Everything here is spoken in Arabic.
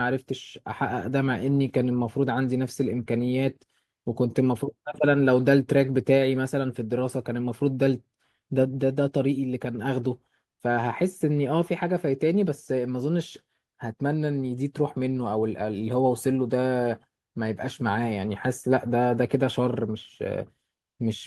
عرفتش احقق ده مع اني كان المفروض عندي نفس الامكانيات وكنت المفروض مثلا لو ده التراك بتاعي مثلا في الدراسة كان المفروض ده ال- ده ده, ده طريقي اللي كان اخده فهحس اني اه في حاجة فايتاني بس آه، ما اظنش هتمنى ان دي تروح منه او ال- اللي هو وصل له ده ما يبقاش معاه يعني حاسس لا ده ده كده شر مش مش